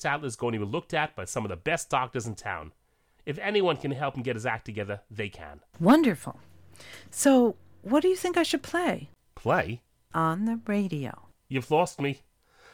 Statler is going to be looked at by some of the best doctors in town. If anyone can help him get his act together, they can. Wonderful. So, what do you think I should play? Play? On the radio. You've lost me.